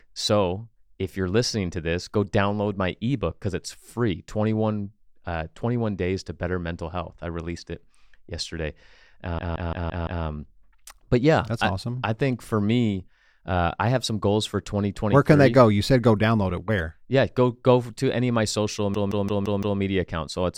So if you're listening to this, go download my ebook because it's free 21, uh, 21 Days to Better Mental Health. I released it yesterday. Um, but yeah, that's awesome. I think for me, uh, I have some goals for 2020. Where can they go? You said go download it. Where? Yeah, go go to any of my social media accounts. So it's